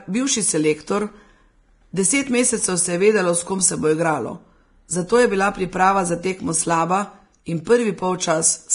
bivši selektor: 'Deset mesecev se je vedelo, s kom se bo igralo, zato je bila priprava za tekmo slaba in prvi polčas